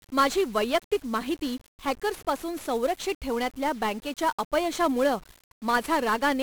माझी वैयक्तिक माहिती हॅकर्सपासून संरक्षित ठेवण्यातल्या बँकेच्या अपयशामुळं माझा रागाने